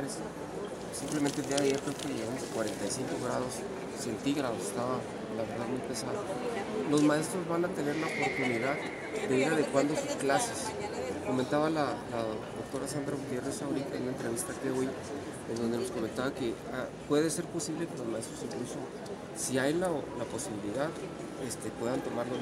Juárez, Simplemente el día de ayer creo que llegamos a 45 grados centígrados, estaba la verdad muy pesado. Los maestros van a tener la oportunidad de ir adecuando sus clases. Comentaba la, doctora Sandra Gutiérrez ahorita en una entrevista que hoy, en donde nos comentaba que ah, puede ser posible que los maestros incluso, si hay la, posibilidad, este, puedan tomar los